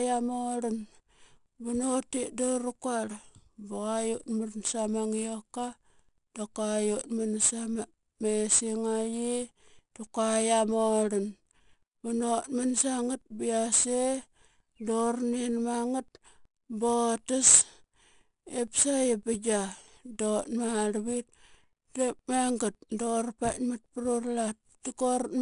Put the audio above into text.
yama orlan. Ba utit dura kural ba qua utman sa ma ngioka da kua utman sma amesinggaqi, kua yiam movlan. Nan otman sa ngat ba yase dura nin mangat botas ip sa qi bigia. Dut marlvit diip magat dura paikmat pru ralat, tikuratmatna